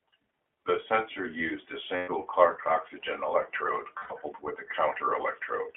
This sensor used a single Clark oxygen electrode coupled with a counter-electrode.